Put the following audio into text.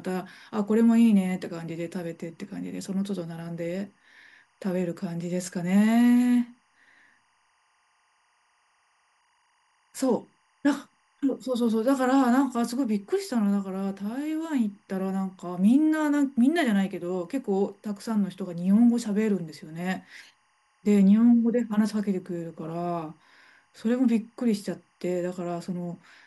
た、あ、これもいいねって感じで食べてって感じで、その都度並んで食べる感じですかね。そう。なんかそうそうそうそう。だから、なんかすごいびっくりしたの。だから、台湾行ったら、なんかみんな、なんみんなじゃないけど、結構たくさんの人が日本語喋るんですよね。で、日本語で話しかけてくれるから、それもびっくりしちゃって、だから、その、